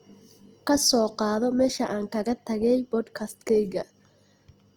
ka soo qaado meesha aan kaga tagay podcast-kayga